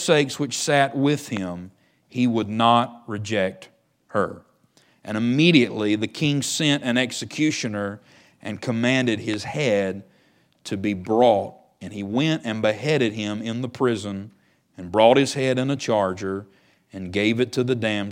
sakes which sat with him, he would not reject her. And immediately the king sent an executioner and commanded his head to be brought. And he went and beheaded him in the prison and brought his head in a charger and gave it to the damsel,